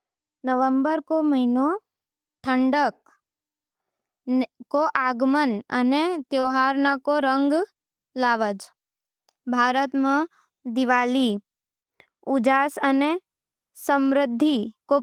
नवंबर रो महीनो ठंडक रो आगमन अने त्यौहारां रो रंग लियाज। भारत में दीवाली उजास अने समृद्धि रो